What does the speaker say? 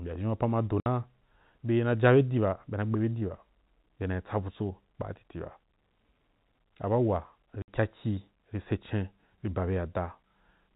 aʒhen wapan ma do na ben a jabe di ba bena gbebe di ba bena tsa butso baa watili ba aba wuwa ra kyakyi ri seh cen ri ba be ya da,